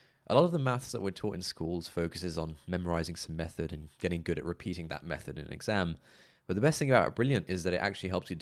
A lot of the maths that we're taught in schools focuses on memorizing some method and getting good at repeating that method in an exam. But the best thing about Brilliant is that it actually helps you